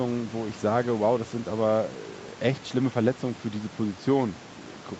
wo ich sage, wow, das sind aber äh, echt schlimme Verletzungen für diese Position. Guck